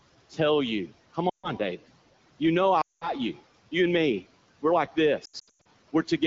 tell you? Come David. You know I got you. You and me, we're like this, we're